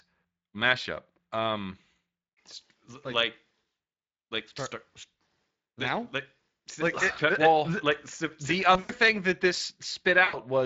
mashup. Um, like like, like start, start now like like, it, well, like the other thing that this spit out was